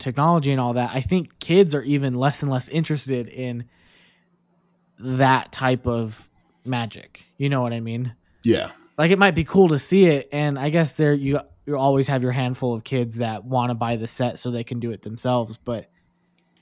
technology and all that, I think kids are even less and less interested in that type of magic. You know what I mean? Yeah. Like it might be cool to see it, and I guess there you you always have your handful of kids that want to buy the set so they can do it themselves, but